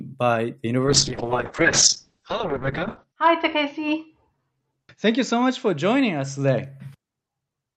by the University of Hawaii Press. Hello, Rebecca. Hi, Takeshi. Thank you so much for joining us today.